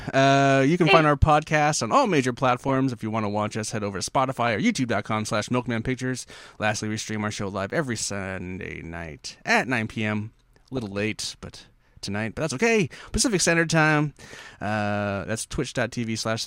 Uh, you can find our podcast on all major platforms. If you want to watch us, head over to Spotify or YouTube.com slash Milkman Pictures. Lastly, we stream our show live every Sunday night at 9 p.m. A little late, but tonight, but that's okay. Pacific Standard Time. Uh, that's twitch.tv slash